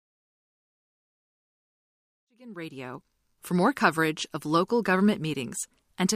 local government meeting is brought to you by Michigan Radio. For more coverage of local government meetings and to